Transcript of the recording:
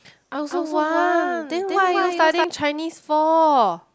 I also want then what are you fighting Chinese for